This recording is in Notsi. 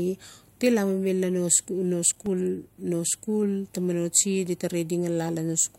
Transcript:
tilamimil sin no skul no skul taman no tsi di taa redi gali laa lalan skul